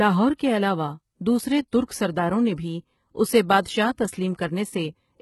لاہور کے علاوہ دوسرے ترک سرداروں نے بھی اسے بادشاہ تسلیم کرنے سے